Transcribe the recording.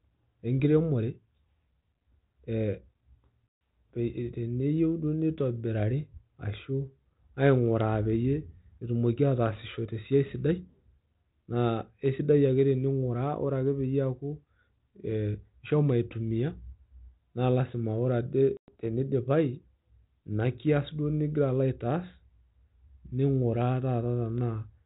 enkiremore, eh teneyieu duo nitobirari ashu aing'uraa peyie etumoki ataasisho tesiai sidai, naa esidai ake tening'uraa, ore ake peyie eaku ishomo aitumia, na lasima ore ade tenidipayu ina kias duo nigira alo aitaas, ning'uraa taata tenaa